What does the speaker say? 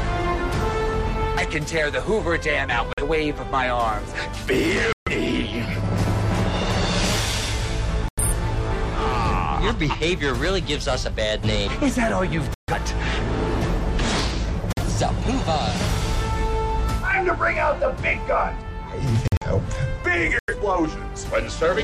I can tear the Hoover Dam out with a wave of my arms. Fear me. Your behavior really gives us a bad name. Is that all you've Zapuba! Time to bring out the big gun. I need help. Big explosions. When serving